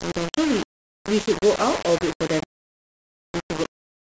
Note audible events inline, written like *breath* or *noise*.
we done so we we should go out or wait for them *breath* we should go out